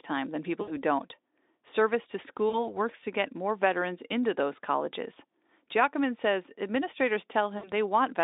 lifetime than people who don't. Service to school works to get more veterans into those colleges. Giacomin says administrators tell him they want